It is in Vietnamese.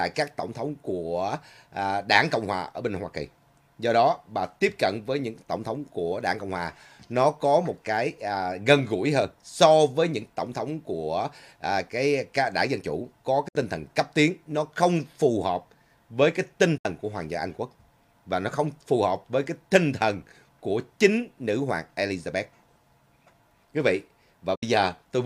các tổng thống của à, đảng Cộng Hòa ở bên Hoa Kỳ do đó bà tiếp cận với những tổng thống của đảng cộng hòa nó có một cái à, gần gũi hơn so với những tổng thống của à, cái, cái đảng dân chủ có cái tinh thần cấp tiến nó không phù hợp với cái tinh thần của hoàng gia anh quốc và nó không phù hợp với cái tinh thần của chính nữ hoàng elizabeth quý vị và bây giờ tôi